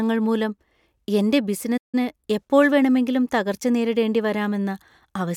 മൂലം എന്‍റെ ബിസിനസ്സിന് എപ്പോൾ വേണമെങ്കിലും തകർച്ച നേരിടേണ്ടി വരാം എന്ന